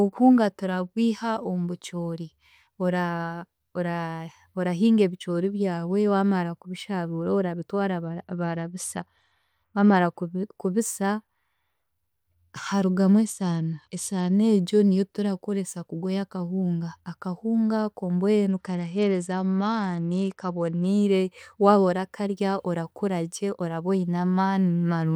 obuhunga turabwiha omu bucoori ora- ora- orahinga ebicoori byawe waamara kubishaaruura orabitwara bara barabisa, baamara kubi kubisa harugamu esaano, esaano egyo niyo turakoresa kugoya akahunga. Akahunga ako mbwenu karaheereza amaani, kaboniire waaba orakarya orakuragye, oraba oine amaani marungi